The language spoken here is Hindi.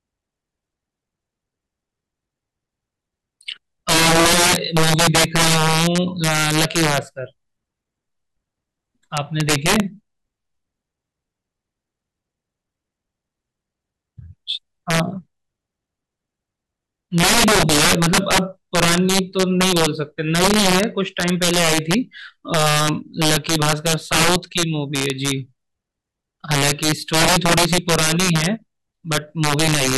आ, मैं मूवी देख रहा हूँ आ, लकी भास्कर आपने देखी है हाँ नई मूवी है मतलब अब पुरानी तो नहीं बोल सकते नई है कुछ टाइम पहले आई थी आ, लकी भास्कर साउथ की मूवी है जी हालांकि स्टोरी थोड़ी सी पुरानी है बट मूवी नई